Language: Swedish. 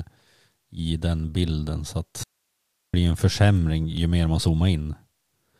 i den bilden. Så att blir en försämring ju mer man zoomar in.